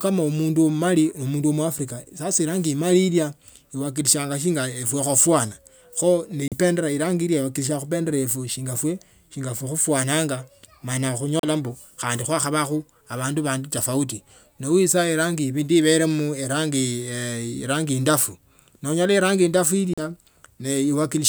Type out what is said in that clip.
kama omundu mmali. omundu omwafrika sasa erangi imali yilia iwakilishanga shinga ewe khwafwana. Kho ne ipendera erangi ilia iwakilishanga khupendera yefu. shinga fwe shinga ewe khufwananga mana khunyola ombu khandi khwakhavakhu. avandu vandi tofauti. nowitsa yindi yiwelemu erangi yee yii indafu nonyola irangi indafu ilia ne iwakilishanga